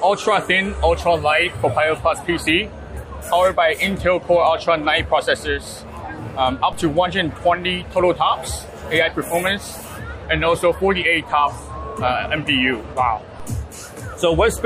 ultra thin, ultra light Copilot Plus PC, powered by Intel Core Ultra 9 processors, um, up to 120 total tops, AI performance, and also 48 top uh, NPU. Wow. So what's